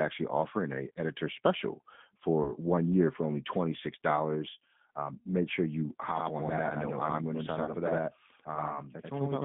actually offering a editor special for one year for only $26. Um, make sure you hop on that. I know I'm going to sign for that. Um, that's only about